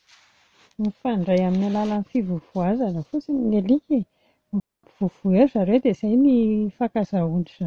Mifandray amin'ny alalan'ny fivovoazana fotsiny ny alika e, mifampivovoa eo ry zareo dia izay no ifankazahoan-dry